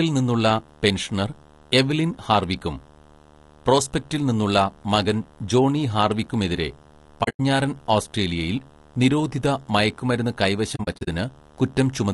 നിന്നുള്ള pensioner Evelyn ഹാര്‍വിക്കും പ്രോസ്പെക്‌റ്റിൽ നിന്നുള്ള മകൻ ജോണി ഹാര്‍വിക്കുമെതിരെ പടിഞ്ഞാറൻ ഓസ്‌ട്രേലിയയിൽ നിരോധിത മയക്കുമരുന്ന് കൈവശം വച്ചതിന് കുറ്റം